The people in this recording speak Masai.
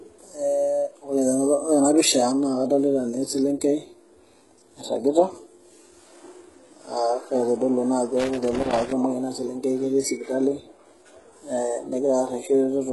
ore ena pisha naa kadolta ajo eselengei nairagita naakitodolu ajo kemoi ena selengei, etii sipitali egira areshu eretoto